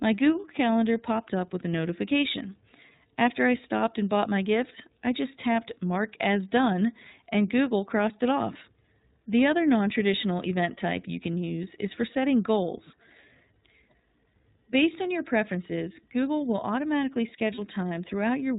my Google Calendar popped up with a notification. After I stopped and bought my gift, I just tapped Mark as Done and Google crossed it off. The other non traditional event type you can use is for setting goals. Based on your preferences, Google will automatically schedule time throughout your